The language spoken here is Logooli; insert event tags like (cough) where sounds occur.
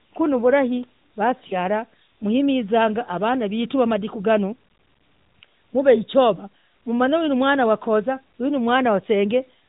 kunivurahi wasira mwimizagaa. avanaa. vietu, wamadiku nganooh. nivehichovaa. mmanyane n (hesitation) niwanaa. wakozah nimwana, wa senge,